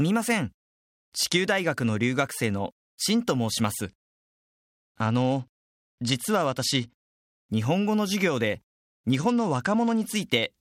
みません。地球大学の留学生のチンと申します。あの、実は私、日本語の授業で日本の若者について